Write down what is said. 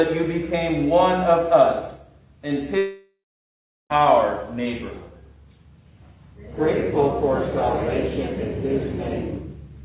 neighbor. Grateful for salvation in his name,